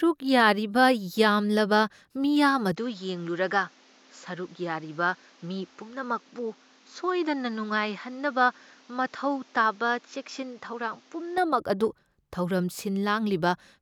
ꯌꯥꯔꯤꯕ ꯌꯥꯝꯂꯕ ꯃꯤꯌꯥꯝ ꯑꯗꯨ ꯌꯦꯡꯂꯨꯔꯒ, ꯁꯔꯨꯛ ꯌꯥꯔꯤꯕ ꯃꯤ ꯄꯨꯝꯅꯃꯛꯄꯨ ꯁꯣꯏꯗꯅ ꯅꯨꯡꯉꯥꯏꯍꯟꯅꯕ ꯃꯊꯧ ꯇꯥꯕ ꯆꯦꯛꯁꯤꯟ ꯊꯧꯔꯥꯡ ꯄꯨꯝꯅꯃꯛ ꯑꯗꯨ ꯊꯧꯔꯝ ꯁꯤꯟ ꯂꯥꯡꯂꯤꯕ